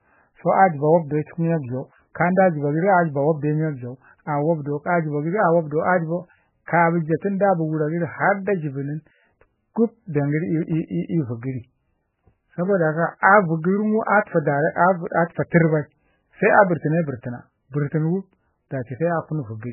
so a jəba wapdau ii miyak jaau ka nda jəba gərin a wapdau a jəba wapdau ii miyak jaau a jəba gərin a wapdau a jəpau kabən jaa tun da bi wura gəri har da jəbi nin, gub den gəri "ii ii" vək gəri. Sobo da haka a vək guru ngum a tufa dirik a tufa tərr bai se a bərtine bərtina, bərtinu nin da ci se a kunu vək